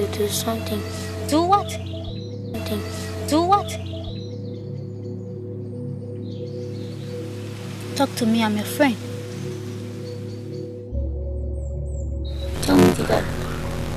do something. Do what? Talk to me, I'm your friend. Tell me, Tita.